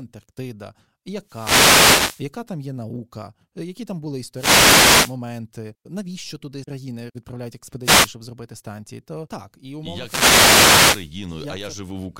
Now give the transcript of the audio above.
Антарктида, яка вона, яка там є наука, які там були історичні моменти, навіщо туди країни відправляють експедиції, щоб зробити станції? То так і умовно як кажучи, це пов'язано з Україною? А я живу в